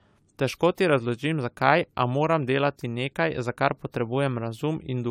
Težko ti razložim, zakaj, a moram delati nekaj, za kar potrebujem razum in